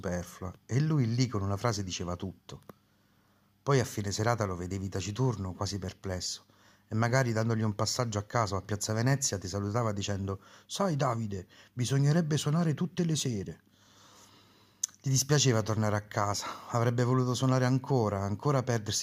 superflua e lui lì con una frase diceva tutto. Poi a fine serata lo vedevi taciturno, quasi perplesso, e magari dandogli un passaggio a caso a Piazza Venezia ti salutava dicendo «Sai Davide, bisognerebbe suonare tutte le sere». Gli dispiaceva tornare a casa, avrebbe voluto suonare ancora, ancora perdersi